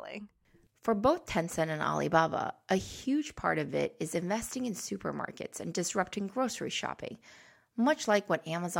For both Tencent and Alibaba, a huge part of it is investing in supermarkets and disrupting grocery shopping, much like what Amazon